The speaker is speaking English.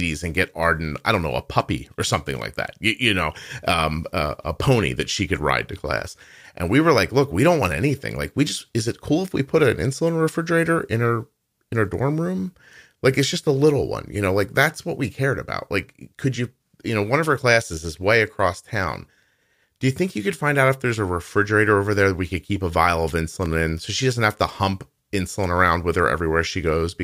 and get Arden, I don't know, a puppy or something like that, you, you know, um, uh, a pony that she could ride to class. And we were like, look, we don't want anything. Like, we just, is it cool if we put an insulin refrigerator in her, in her dorm room? Like, it's just a little one, you know, like that's what we cared about. Like, could you, you know, one of her classes is way across town. Do you think you could find out if there's a refrigerator over there that we could keep a vial of insulin in so she doesn't have to hump insulin around with her everywhere she goes